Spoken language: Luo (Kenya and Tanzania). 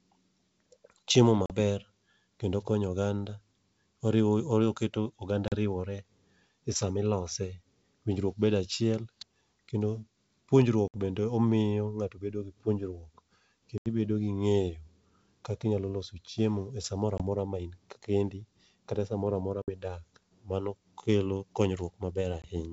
chiemo maber kendo okonyo oganda. Oketo oganda riwore e sama ilose. Winjruok bedo achiel, kendo puonjruok bende omiyo ng'ato bedo gi puonjruok, kendo ibedo gi ng'eyo kaka inyalo loso chiemo e samora mora ma in kendi, kata samora mora midak. Mano kelo konyruok maber ahinya.